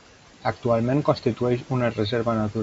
Actualment constitueix una reserva natural